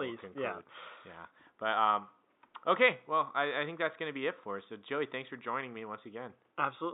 least, conclude. yeah, yeah. But um, okay, well, I, I think that's going to be it for us. So, Joey, thanks for joining me once again. Absolutely.